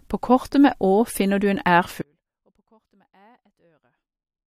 På kortet med Å, finner du en ærfugl,